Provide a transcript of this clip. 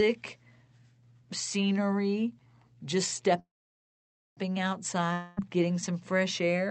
scenery, just stepping outside, getting some fresh air,